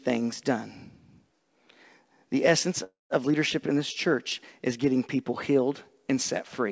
things done. The essence of leadership in this church is getting people healed and set free.